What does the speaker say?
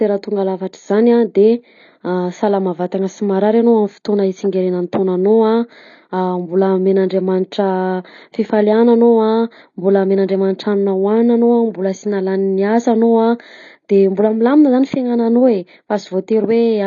tonga lafatra zany a de salama vatana sy marary anao amin'ny fotona itsingerenan'ny taonanao a, a mbola momen'Andriamanitra fifaliàna anao a, mbola momen'andriamanitra hanina hoanina anao a,mbola sy nalany niasa anao a, de mbola milamina zany fiainananao e fa sy voatery hoe